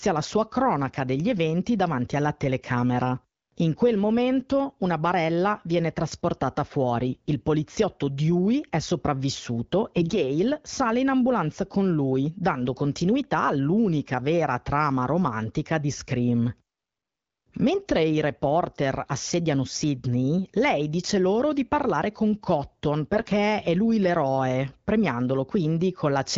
la sua cronaca degli eventi davanti alla telecamera. In quel momento una barella viene trasportata fuori, il poliziotto Dewey è sopravvissuto e Gail sale in ambulanza con lui, dando continuità all'unica vera trama romantica di Scream. Mentre i reporter assediano Sidney, lei dice loro di parlare con Cotton perché è lui l'eroe, premiandolo quindi con la